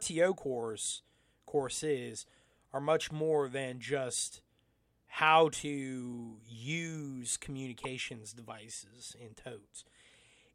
RTO course courses are much more than just how to use communications devices and totes.